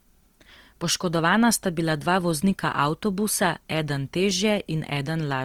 Poškodovana sta bila dva voznika avtobusa, eden težje in eden